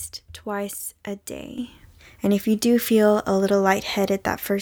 twice a day. And if you do feel a little lightheaded that first